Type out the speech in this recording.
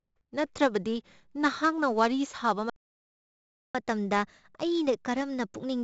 ꯅꯠꯇ꯭ꯔꯕꯗꯤ ꯅꯍꯥꯛꯅ ꯋꯥꯔꯤ ꯁꯥꯕ ꯃꯇꯝꯗ ꯑꯩꯅ ꯀꯔꯝꯅ ꯄꯨꯛꯅꯤꯡ